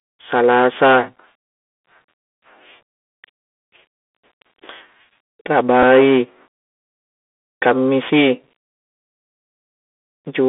salasa rabai kammisi